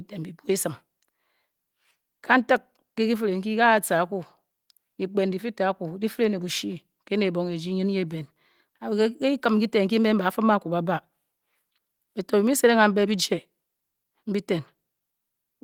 tung apkorga tar be bu. asem be flee le plan la pe tor ne le fle be boshi bafim atu ba ba bater be meseleng cambe be je ter